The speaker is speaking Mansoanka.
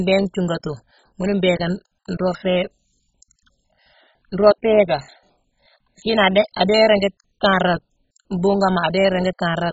ndéé nthiuugatu. Ghuna mbhiiké nroog féé-nroog tééka. Fiinangh adéé-adéé ringi kanra buugama, adéé ringi kanra